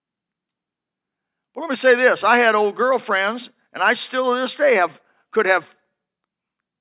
But let me say this I had old girlfriends, and I still to this day have, could, have,